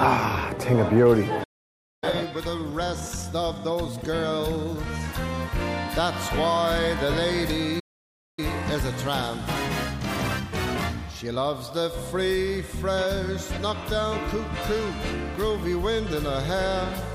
Ah, thing of beauty with the rest of those girls. That's why the lady is a tramp. She loves the free, fresh, knockdown, cuckoo, groovy wind in her hair.